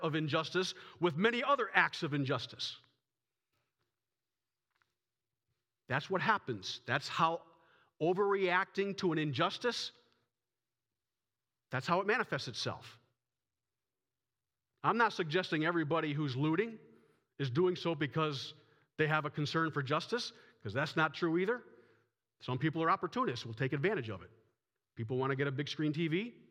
of injustice with many other acts of injustice. That's what happens. That's how overreacting to an injustice, that's how it manifests itself. I'm not suggesting everybody who's looting is doing so because they have a concern for justice, because that's not true either. Some people are opportunists, will take advantage of it. People want to get a big screen TV,